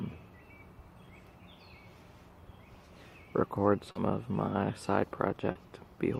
record some of my side project,